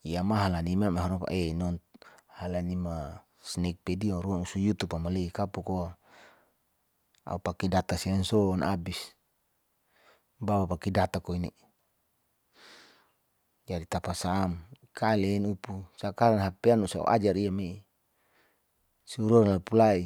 yamahala nimem haroko e non halanima smek pidio ruan soyutup male kapokoa a'u pake data sian soun abis baba paki data koini jadi tapa sa'am kale enupu saran hp anu sou ajar iyame suro lapu lai